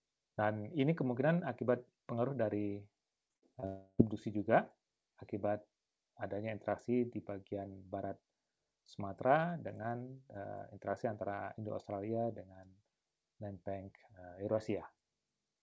Dan ini kemungkinan akibat pengaruh dari uh, subduksi juga, akibat adanya interaksi di bagian barat Sumatera dengan uh, interaksi antara Indo-Australia dengan land bank uh, Eurasia.